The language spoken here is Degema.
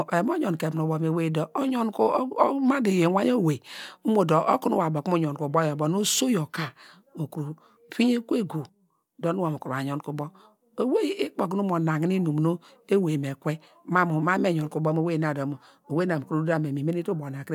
oyi oyonke munu ubo mu ewey dor oyonke ma dor iyor iwing owei imo dor okunu wor abo okunu mu yonke ubo mu ewey dor oyor ubo nu oso yor ka mo kuru venye kuwo egu, owei ukpe okunu owei mo nagne inum nu ewey me kwe ma mu me abo kunu me yonke ubo mu owei na dor mu owei na ekuru doko te ma mu nu mene te ubo na